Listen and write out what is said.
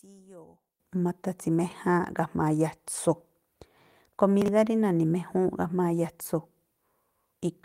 tsíyoo ma̱tha̱tsi̱méjáánꞌ ga̱jma̱a yatsu̱. Komídá rí na̱ni̱méjúúnꞌ ga̱jma̱a yatsu̱,